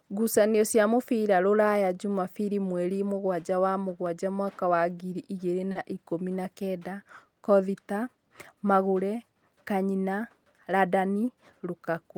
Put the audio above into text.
Ngucanio cia mũbira Ruraya Jumabiri mweri mũgwanja wa mũgwanja mwaka wa ngiri igĩrĩ na ikũmi nakenda: Kothita, Magũre, Kanyina, Randani, Rukaku